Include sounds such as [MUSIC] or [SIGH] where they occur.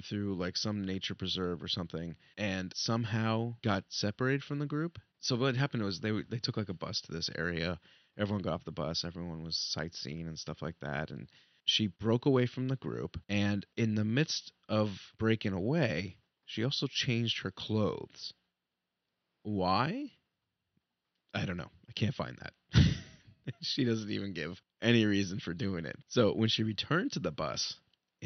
through like some nature preserve or something, and somehow got separated from the group. So what happened was they they took like a bus to this area. Everyone got off the bus. Everyone was sightseeing and stuff like that. And she broke away from the group. And in the midst of breaking away, she also changed her clothes. Why? I don't know. I can't find that. [LAUGHS] she doesn't even give any reason for doing it. So when she returned to the bus,